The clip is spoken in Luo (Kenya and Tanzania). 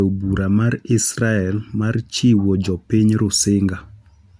bura mar Israel mar chiwo jopiny Rusinga